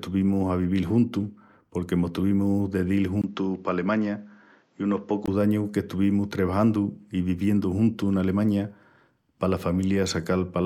qu'estuvimus a vivil juntus porque mos tuvimus de dil juntus pa Alemaña i unus pocus d'añus qu'estuvimus trebajandu i viviendu juntus en Alemaña pala familia sacal